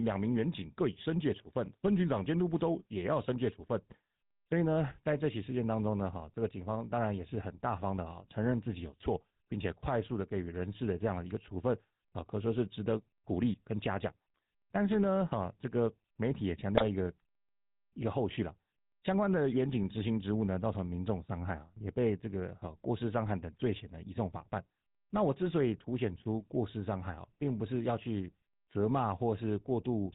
两名员警各以申诫处分，分局长监督不周也要申诫处分。所以呢，在这起事件当中呢，哈，这个警方当然也是很大方的啊，承认自己有错，并且快速的给予人事的这样的一个处分啊，可说是值得鼓励跟嘉奖。但是呢，哈，这个媒体也强调一个一个后续了，相关的远警执行职务呢，造成民众伤害啊，也被这个哈过失伤害等罪嫌呢移送法办。那我之所以凸显出过失伤害啊，并不是要去。责骂或是过度